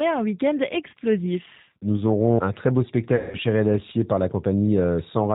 un week-end explosif. Nous aurons un très beau spectacle chair d'acier par la compagnie euh, Sans